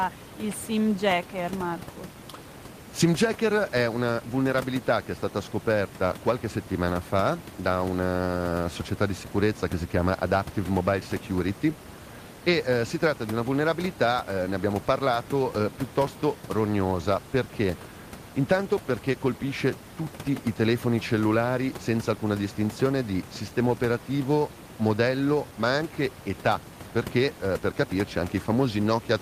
il SIM Jacker, Marco. Simjacker è una vulnerabilità che è stata scoperta qualche settimana fa da una società di sicurezza che si chiama Adaptive Mobile Security e eh, si tratta di una vulnerabilità, eh, ne abbiamo parlato, eh, piuttosto rognosa. Perché? Intanto perché colpisce tutti i telefoni cellulari senza alcuna distinzione di sistema operativo, modello, ma anche età. Perché, eh, per capirci, anche i famosi Nokia